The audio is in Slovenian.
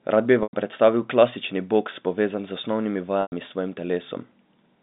Rad bi predstavil klasični boks, povezan z osnovnimi vajami s svojim telesom.